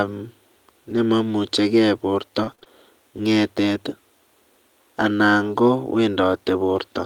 ab nememuchii gee borto, ngee�tet �anan kou wendotit borto.